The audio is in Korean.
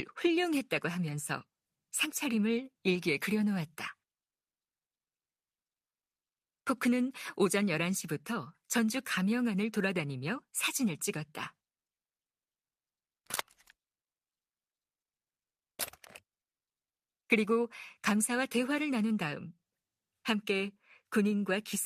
훌륭했다고 하면서 상차림을 일기에 그려놓았다. 포크는 오전 11시부터 전주 감영안을 돌아다니며 사진을 찍었다. 그리고 감사와 대화를 나눈 다음 함께 군인과 기생의